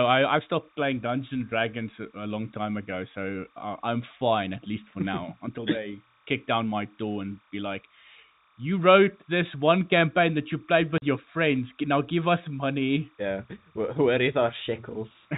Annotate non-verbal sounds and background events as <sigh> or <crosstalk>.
I, I stopped playing Dungeons and Dragons a long time ago, so uh, I'm fine at least for now <laughs> until they kick down my door and be like, you wrote this one campaign that you played with your friends. Now give us money. Yeah. Where is our shekels?